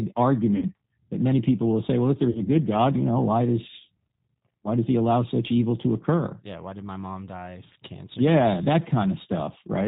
argument that many people will say well if there's good god you know why does why does he allow such evil to occur yeah why did my mom die of cancer yeah that kind of stuff right